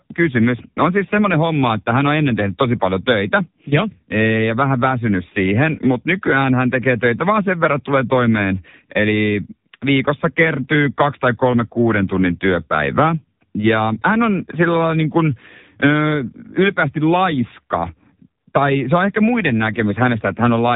kysymys. On siis semmoinen homma, että hän on ennen tehnyt tosi paljon töitä. Joo. E- ja vähän väsynyt siihen, mutta nykyään hän tekee töitä vaan sen verran tulee toimeen. Eli viikossa kertyy kaksi tai kolme kuuden tunnin työpäivää. Ja hän on sillä lailla niin kuin, ö, ylpeästi laiska – tai se on ehkä muiden näkemys hänestä, että hän on